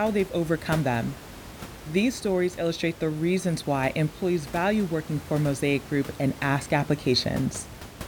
they've overcome them. These stories illustrate the reasons why employees value working for Mosaic Group and Ask Applications.